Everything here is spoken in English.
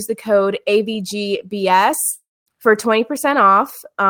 the code AVGBS for 20% off